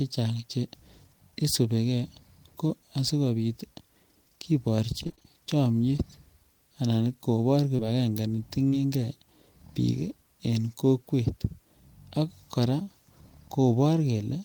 chang che isubike ko asikopit kiborchi chomyet anan kobor kibakenge ne ningenge biik en kokwet ak kora kobor kele